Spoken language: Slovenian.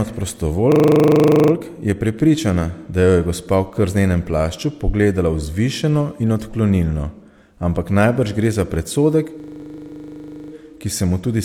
od prostovoljk je prepričana, da jo je gospa v krznenem plašču pogledala vzvišeno in odklonilno, ampak najbrž gre za predsodek, ki se mu tudi